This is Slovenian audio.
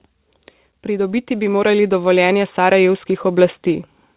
Pridobiti bi morali dovoljenje sarajevskih oblasti.